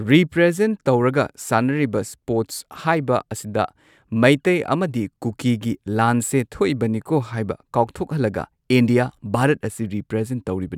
ꯔꯤꯄ꯭ꯔꯖꯦꯟ ꯇꯧꯔꯒ ꯁꯥꯟꯅꯔꯤꯕ ꯁ꯭ꯄꯣꯔꯠꯁ ꯍꯥꯏꯕ ꯑꯁꯤꯗ ꯃꯩꯇꯩ ꯑꯃꯗꯤ ꯀꯨꯀꯤꯒꯤ ꯂꯥꯟꯁꯦ ꯊꯣꯛꯏꯕꯅꯤꯀꯣ ꯍꯥꯏꯕ ꯀꯥꯎꯊꯣꯛꯍꯜꯂꯒ ꯢꯟꯗꯤꯌꯥ ꯚꯥꯔꯠ ꯑꯁꯤ ꯔꯤꯄ꯭ꯔꯖꯦꯟ ꯇꯧꯔꯤꯕꯅꯤ꯫